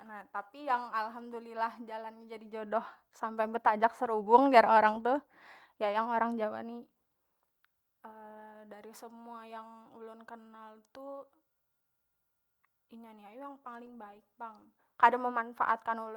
na tapi yang alhamdulilah jalan jadi jodoh sampai betajak serubung jar orang tu ya yang orang jawa ni dari semua yang ulun kenal tu inya ni ai yang paling baik pang kada memanfaatkan ulun